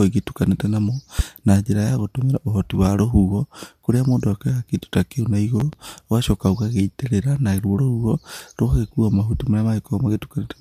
igĩtukanĩte namo, na njĩra ya gũtũmĩra rũhuho, kũrĩa mũndũ akĩoyaga kĩndũ ta kĩu na igũrũ, ũgacoka ũgagĩitĩrĩra, naruo rũhuho rũgagĩkua mahuti marĩa makoragwo magĩtukanĩte